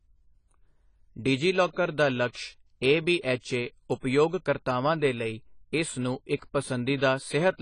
ਡਿਜੀਲੌਕਰ ਦਾ ਲਕਸ਼ ਏਬੀਐੱਚਏ ਉਪਯੋਗਕਰਤਾਵਾਂ ਦੇ ਲਈ ਇਸ ਨੂੰ ਇੱਕ ਪਸੰਦੀਦਾ ਸਿਹਤ